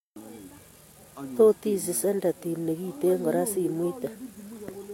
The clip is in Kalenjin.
Totisich sadative nekiten koraa simuitee